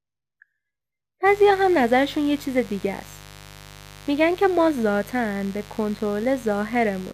بعضیا هم نظرشون یه چیز دیگه است. میگن که ما ذاتا به کنترل ظاهرمون